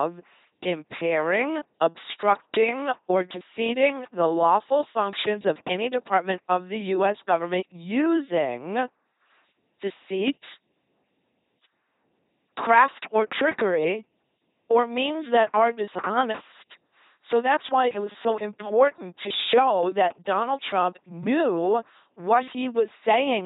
impairing, obstructing, or defeating the lawful functions of any department of the U.S. government using deceit, craft, or trickery, or means that are dishonest. So that's why it was so important to show that Donald Trump knew what he was saying